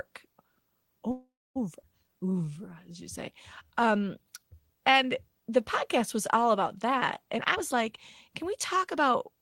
oeuvre, oeuvre, as you say. Um, and the podcast was all about that. And I was like, can we talk about